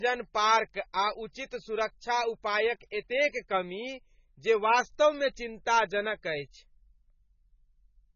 Park आ उचित सुरक्षा उपायक एतेक कमी जे वास्तवमे चिन्ताजनक अछि।